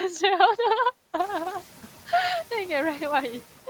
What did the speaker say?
let's then he can write what he